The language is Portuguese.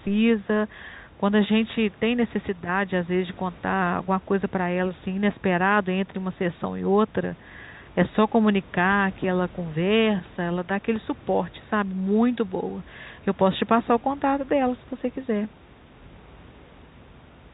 precisa. Quando a gente tem necessidade, às vezes, de contar alguma coisa para ela, assim, inesperado, entre uma sessão e outra, é só comunicar que ela conversa, ela dá aquele suporte, sabe? Muito boa. Eu posso te passar o contato dela, se você quiser.